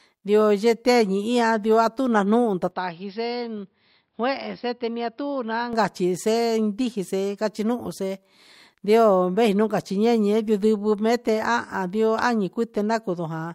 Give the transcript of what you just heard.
yo'o yete ñi'i ña nunan nun yata hí xan kexe mian tuu, nakan nixen indije kaxiniuxé ndeo vee kachi neñe'e, chudubu veete ha'a ndio anngute nakundu há,